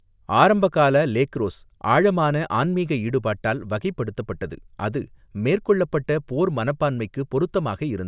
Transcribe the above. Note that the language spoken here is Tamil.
ஆரம்பகால லேக்ரோஸ் ஆழமான ஆன்மீக ஈடுபாட்டால் வகைப்படுத்தப்பட்டது, அது மேற்கொள்ளப்பட்ட போர் மனப்பான்மைக்கு பொருத்தமாக